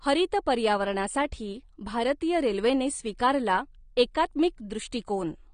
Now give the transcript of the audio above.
हरित पर्यावरणासाठी भारतीय रेल्वेने स्वीकारला एकात्मिक दृष्टिकॊन